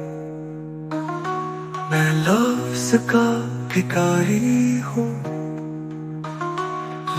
मैं लफ्ज का भिकारी हूँ